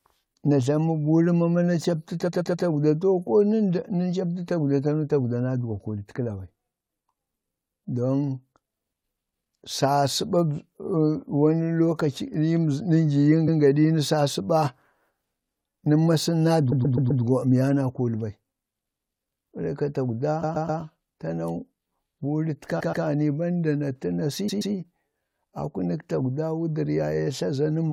na tlami buri mama na capti tagwda to koo nən da nən capta tagwda, tagwda tanuu nadgwu kulitkəla bai don sasi ɓa wani lokaci nən nənjii yim gaɗi nə sasi ba nəmmasən nadgwak kəmnya na kuli ɓai. saboda haka tanau tagwda ɓuritkanai banda na ti na si, akunək tagwda wujar yaye